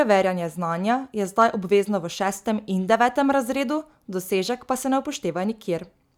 preverjanje znanja je zdaj obvezno v šestem in devetem razredu, dosežek pa se ne upošteva nikjer.